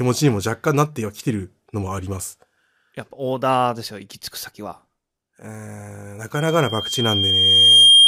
持ちにも若干なってはきてるのもあります。やっぱオーダーですよ、行き着く先は。うん、なかなかな博打なんでね。